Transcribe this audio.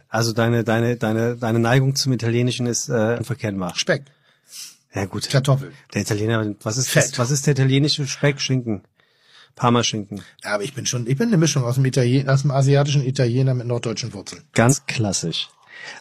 also deine, deine, deine, deine Neigung zum Italienischen ist äh, unverkennbar. Speck. Ja, gut. Kartoffeln. Der Italiener, was ist, Fett. Das, was ist der italienische Speck? Schinken. Parmaschinken. Ja, aber ich bin schon, ich bin eine Mischung aus dem, Italien, aus dem asiatischen Italiener mit norddeutschen Wurzeln. Ganz klassisch.